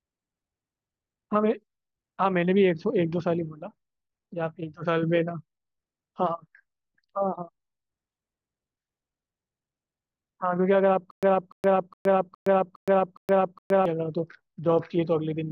हाँ मैं हाँ मैंने भी एक, सौ- एक दो साल ही बोला या आप एक दो साल में ना हाँ हाँ हाँ क्योंकि अगर आपको चल रहा तो जॉब चाहिए तो अगले दिन